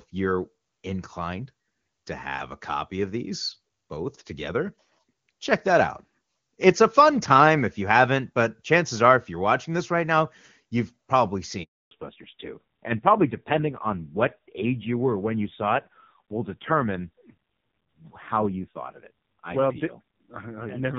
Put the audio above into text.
if you're inclined to have a copy of these both together, check that out. It's a fun time if you haven't, but chances are if you're watching this right now, you've probably seen Ghostbusters 2. And probably depending on what age you were when you saw it will determine how you thought of it. I well, feel because